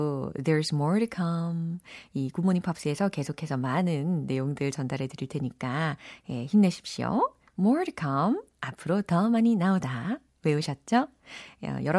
그리고 there's more to come. 이 굿모닝 팝스에서 계속해서 많은 내용들 전달해 드릴 테니까 예, 힘내십시오. more to come. 앞으로 더 많이 나오다. 외우셨죠? 어, 여러